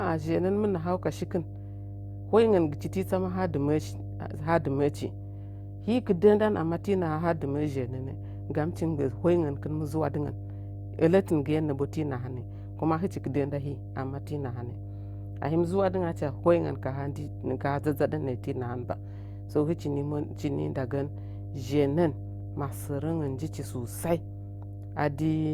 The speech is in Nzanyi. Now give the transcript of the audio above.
a zhenəan mɨ nahan ka shikɨn hoingəgɨchi ti tsama ha dɨ məəchi ha dɨməchi hi kɨdəh ndan amma ti naha ha dɨ məə zhennə hɨchim mgbəə hoingəkin mɨzuwadɨngan ələtingɨennə bo ti nahan kuma hɨchi kɨdah nda hi amma ti nahan ahim zuwadɨnga hɨcha hoingən ti kaha dzadzaɗən nəə ti nahan ba so hɨchi nimo ndagən zhe nən masərəngən njichi sosai adi